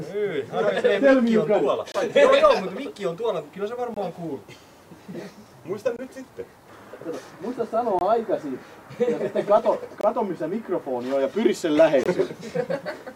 Tell me you Joo, joo, mutta mikki on tuolla, kyllä se varmaan kuuluu. Muista nyt sitten. Kato, muista sanoa aikasi ja sitten kato, kato missä mikrofoni on ja pyri sen läheisyyteen.